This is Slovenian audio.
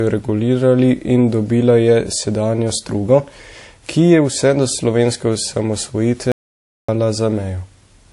jo regulirali in dobila je sedanjo strugo, ki je vse do slovenske osamosvojitve veljala za mejo.